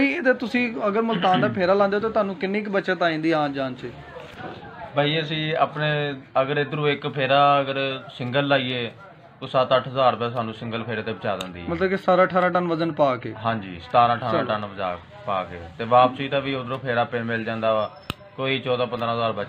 ਇਹਦੇ ਤੁਸੀਂ ਅਗਰ ਮਲਤਾਨ ਦਾ ਫੇਰਾ ਲਾਉਂਦੇ ਹੋ ਤਾਂ ਤੁਹਾਨੂੰ ਕਿੰਨੀ ਕੁ ਬਚਤ ਆ ਜਾਂਦੀ ਆਂ ਜਾਣ 'ਚ ਭਾਈ ਅਸੀਂ ਆਪਣੇ ਅਗਰ ਇਧਰੋਂ ਇੱਕ ਫੇਰਾ ਅਗਰ ਸਿੰਗਲ ਲਾਈਏ ਉਹ 7-8000 ਰੁਪਏ ਸਾਨੂੰ ਸਿੰਗਲ ਫੇਰੇ ਤੇ ਪਹੁੰਚਾ ਦਿੰਦੀ ਹੈ ਮਤਲਬ ਕਿ 17 18 ਟਨ ਵਜ਼ਨ ਪਾ ਕੇ ਹਾਂਜੀ 17-18 ਟਨ ਵਜਾ ਪਾ ਕੇ ਤੇ ਵਾਪਸੀ ਦਾ ਵੀ ਉਧਰੋਂ ਫੇਰਾ ਪੇ ਮਿਲ ਜਾਂਦਾ ਵਾ ਕੋਈ 14-15000 ਬਚ